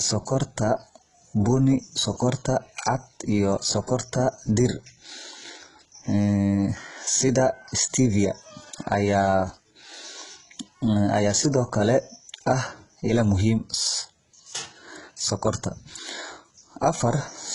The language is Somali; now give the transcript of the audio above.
sonkorta bunni, sonkorta cad, iyo sonkorta dhirta sida stevia ayaa sidoo kale ah ilaha sonkorta. 4.